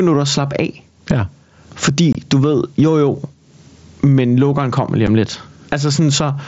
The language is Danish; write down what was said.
du at slappe af. Ja. Fordi du ved, jo jo, men lukkeren kommer lige om lidt. Altså sådan så,